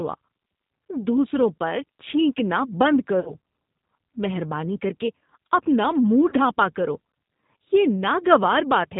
دوسروں پر چھینکنا بند کرو۔ مہربانی کر کے اپنا منہ ڈھانپا کرو۔ یہ ناگوار بات